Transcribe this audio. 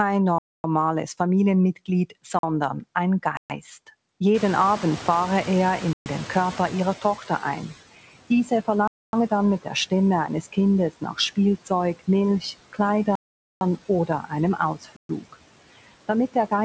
kein normales Familienmitglied, sondern ein Geist. Jeden Abend fahre er in den Körper ihrer Tochter ein. Diese verlange dann mit der Stimme eines Kindes nach Spielzeug, Milch, Kleidern oder einem Ausflug. Damit der Geist kein Unheil anrichte,